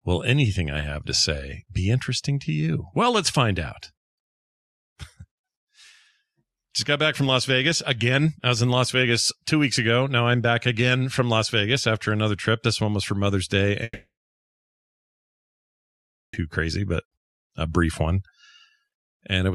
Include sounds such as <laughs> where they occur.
will anything I have to say be interesting to you? Well, let's find out. <laughs> Just got back from Las Vegas again. I was in Las Vegas two weeks ago. Now I'm back again from Las Vegas after another trip. This one was for Mother's Day and too crazy, but a brief one and it